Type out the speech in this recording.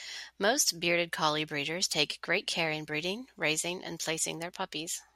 Most Bearded Collie breeders take great care in breeding, raising and placing their puppies.